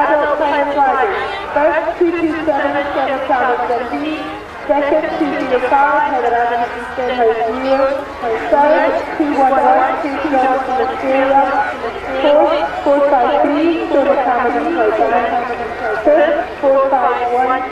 adult time driving. First, 227 Kevin Second, 205 Third, 211 Johnson Australia. Fourth, 453 Jordan